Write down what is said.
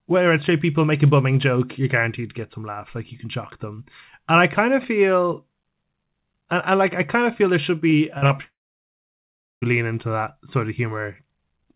whereas straight people make a bumming joke, you're guaranteed to get some laughs. Like you can shock them, and I kind of feel and, like I kind of feel there should be an opportunity lean into that sort of humor